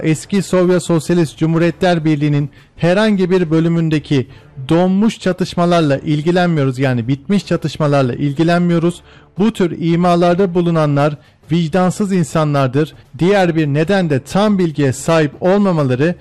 eski Sovyet Sosyalist Cumhuriyetler Birliği'nin herhangi bir bölümündeki donmuş çatışmalarla ilgilenmiyoruz. Yani bitmiş çatışmalarla ilgilenmiyoruz. Bu tür imalarda bulunanlar vicdansız insanlardır. Diğer bir neden de tam bilgiye sahip olmamaları